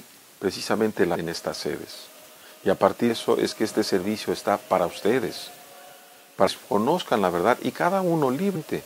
precisamente la en estas sedes. Y a partir eso es que este servicio está para ustedes, para conozcan la verdad y cada uno libremente